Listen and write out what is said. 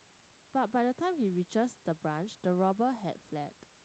but by the time he reaches the branch the robber had fled